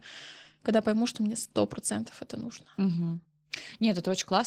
когда пойму, что мне сто процентов это нужно. Угу. Нет, это очень классно,